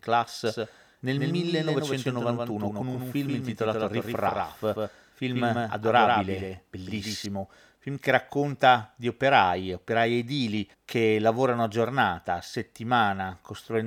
class, nel 1991 con un film intitolato Riff Raff, film adorabile, bellissimo, film che racconta di operai, operai edili che lavorano a giornata, a settimana, costruendo